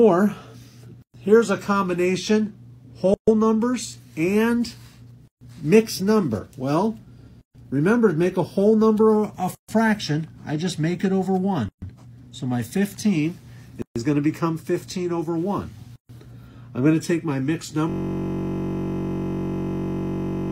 more. Here's a combination, whole numbers and mixed number. Well, remember to make a whole number a fraction, I just make it over one. So my 15 is gonna become 15 over one. I'm gonna take my mixed number,